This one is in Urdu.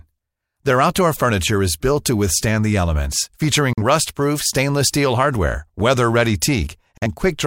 furniture weather very take and کئی